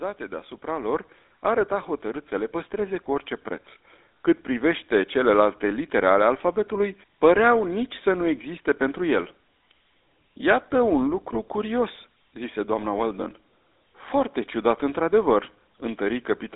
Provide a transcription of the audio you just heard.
deasupra lor, arăta hotărât să le păstreze cu orice preț. Cât privește celelalte litere ale alfabetului, păreau nici să nu existe pentru el. Iată un lucru curios, zise doamna Weldon. Foarte ciudat într-adevăr, întări capitanul